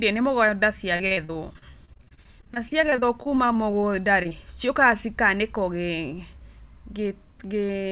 rĩ, nĩ mũgũnda ciagethwo, na ciagethwo kuuma mũgũnda rĩ, ciũkaga cĩkanĩkwo